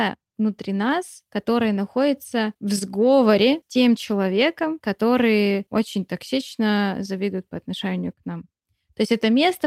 внутри нас, которое находится в сговоре с тем человеком, который очень токсично завидует по отношению к нам. То есть это место,